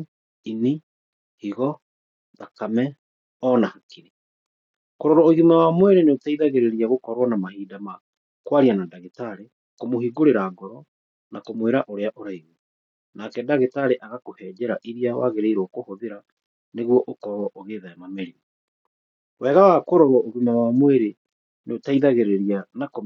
ini, higo, thakame ona hakiri. Kũrorwo ũgima wa mwĩrĩ nĩ ũteithagĩrĩria gũkoragwo na mahinda ma kwaria na ndagĩtarĩ, kũmũhingũrĩra ngoro na kũmwĩra ũrĩa ũraigua. Nake ndagĩtarĩ agakũhe njĩra irĩa waagĩrĩrwo kũhũthĩra nĩguo ũkorwo ũgĩthema mĩrimũ. Wega wa kũrorwo ũgima wa mwĩrĩ nĩ ũteithagĩrĩria na